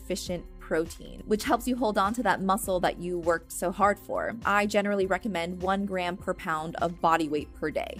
sufficient protein, which helps you hold on to that muscle that you worked so hard for. I generally recommend one gram per pound of body weight per day.